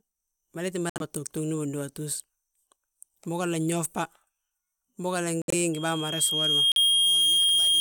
bari itin mada bà tutuugna bindúbatus. Bigolla nyoof bàa, bigolla ngi bàaa ma resu uwodi ma, bigolla nyooftibà a